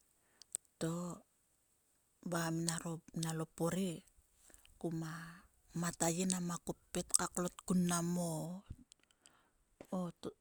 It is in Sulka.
ngina lo pore kuma mat a ye nama koppet ka klot kun mnam o